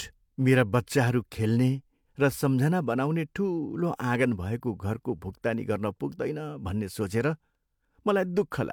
मेरा बच्चाहरू खेल्ने र सम्झना बनाउने ठुलो आँगन भएको घरको भुक्तानी गर्न पुग्दैन भन्ने सोचेर मलाई दुःख